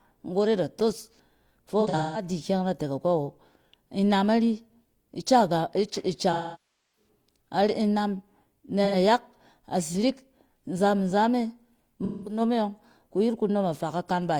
nggon e da toos fok da ika di ikyɛng natek agͻ wo. Inam ari, ka-ga-acawa ret inam, nɛ nayak, asirik nzam-nzam e mok kunom e yͻng ku yet kunom afa kakan ba